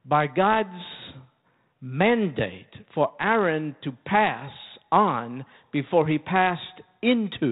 by God's mandate for Aaron to pass on before he passed into